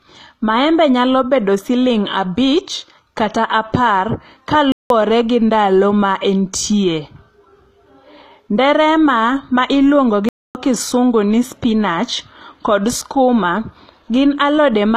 Maembe nyalo bedo siling abich kata apar kaluwore gi ndalo ma entie. Nderema ma iluongo gi kisungu ni spinach kod sikuma gin alode ma